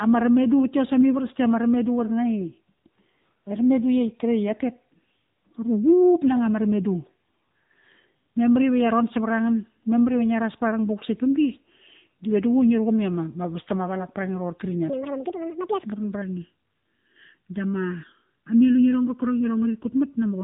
ama ramedu vat ios amivaras di ama ramedu qarkanga i, e ramedu ietk karetk i yatet, di ruqup nanga ma ramedu. Memar ive ia ron savarangan. Memar ive ngia ras vat ararang ba vuk setk vamgi dive duququ ngi ruqum i ama, ma vastama valak varange roqor kri i ngia meng marama mugi ba ma bias nga ran barange. Dama, amilung irong qarkarong irong ngarit kut mat nama